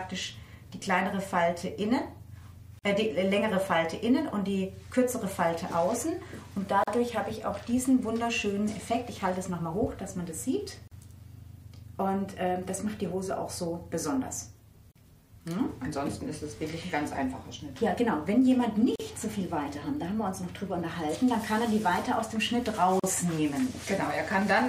praktisch die kleinere Falte innen, äh, die längere Falte innen und die kürzere Falte außen. Und dadurch habe ich auch diesen wunderschönen Effekt. Ich halte es nochmal hoch, dass man das sieht. Und äh, das macht die Hose auch so besonders. Hm? Ansonsten ist es wirklich ein ganz einfacher Schnitt. Ja, genau. Wenn jemand nicht so viel Weite hat, da haben wir uns noch drüber unterhalten, dann kann er die Weite aus dem Schnitt rausnehmen. Genau, er kann dann